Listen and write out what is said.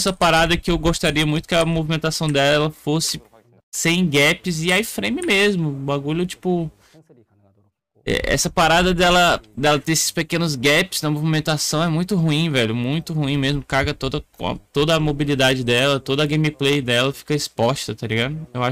essa parada que eu gostaria muito que a movimentação dela fosse sem gaps e iframe mesmo. O bagulho, tipo, é, essa parada dela, dela ter esses pequenos gaps na movimentação é muito ruim, velho. Muito ruim mesmo. caga toda, toda a mobilidade dela, toda a gameplay dela fica exposta, tá ligado? Eu